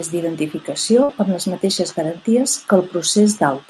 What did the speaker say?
d'identificació amb les mateixes garanties que el procés d'alta.